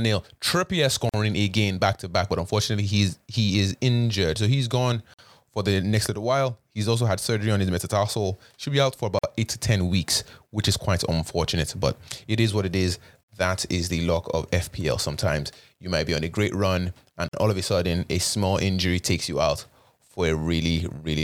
nil. Trippier scoring again back to back, but unfortunately he's he is injured, so he's gone for the next little while. He's also had surgery on his metatarsal. Should be out for about eight to ten weeks, which is quite unfortunate, but it is what it is. That is the luck of FPL. Sometimes you might be on a great run, and all of a sudden a small injury takes you out for a really really